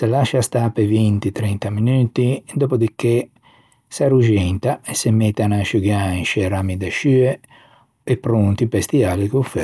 lascia stâ pe vinti-trenta menuti, dòppo di che se ruxentan e se mettan à sciugâ in scê ramme de scioe e pronti pe stiâli co-o færo